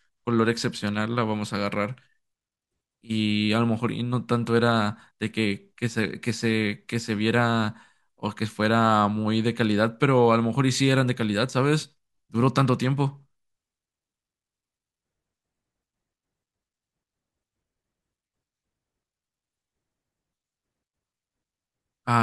color excepcional la vamos a agarrar. Y a lo mejor y no tanto era de que, que se, que se, que se viera o que fuera muy de calidad, pero a lo mejor y sí eran de calidad, ¿sabes? Duró tanto tiempo. Ah,